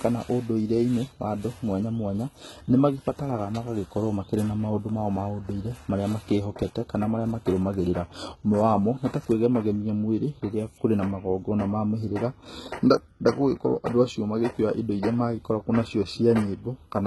kana ũndũirĩine wa andũ mwanya mwanya nĩ magĩbataraga magagĩkorwo mena maũndũ mao ma ũndũire marĩa makĩhokete kana marĩa makĩrũmagĩrĩraú, ũmwe wamo nĩ kũĩgema gemia mwĩrĩ rĩrĩa kũrĩ na magongona ma mũhĩrĩga na gũkorwo andũ acio magĩkĩoya indo magĩkoragwo nacio cia nyĩmbo kana